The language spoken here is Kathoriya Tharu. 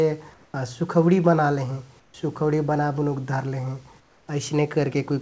ओहके सुखौडि बनालेहें, सुखौडि बनाबुनुक धरलेहें । अइसने करके कुइ